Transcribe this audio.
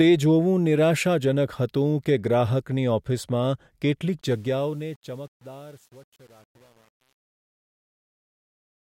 તે જોવું નિરાશાજનક હતું કે ગ્રાહકની ઓફિસમાં કેટલીક જગ્યાઓને ચમકદાર સ્વચ્છ રાખવા માટે પૂરતું ધ્યાન અપાતું નહોતું.